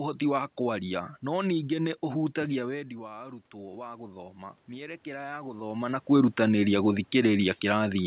ũhoti wa kwaria, no ningĩ nĩ ũhutagia wendi wa arutwo wa gũthoma, mĩerekera ya gũthoma na kwĩrutanĩria gũthikĩrĩria kĩrathiinĩ.